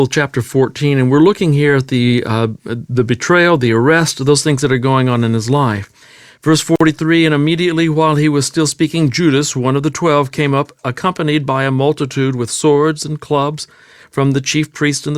chapter 14, and we're looking here at the, uh, the betrayal, the arrest, those things that are going on in his life. Verse 43 And immediately while he was still speaking, Judas, one of the twelve, came up, accompanied by a multitude with swords and clubs from the chief priests and